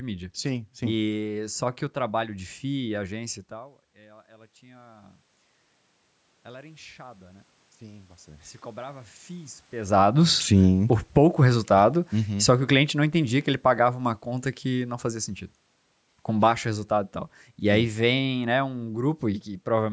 mídia. Sim, sim. E só que o trabalho de FI, agência e tal, ela, é, ela tinha. Ela era inchada, né? Sim, bastante. Se cobrava FIIs pesados Sim. por pouco resultado, uhum. só que o cliente não entendia que ele pagava uma conta que não fazia sentido com baixo resultado e tal. E aí vem, né, um grupo, e que provavelmente